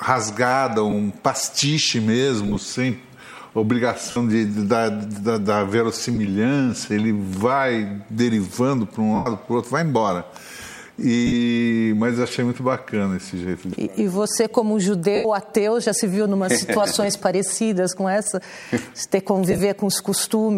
rasgada, um pastiche mesmo, sem obrigação de, de, da, da, da verossimilhança, ele vai derivando para um lado, para o outro, vai embora. E, mas achei muito bacana esse jeito de. E, e, você, como judeu ateu, já se viu numa situações parecidas com essa? De ter conviver com os costumes?